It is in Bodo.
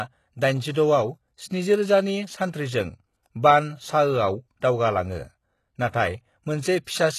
86 आव 70,000 नि सान्थ्रिजों बान चाओआव दावगा लाङो, नाथाय मोनसे फिसासिन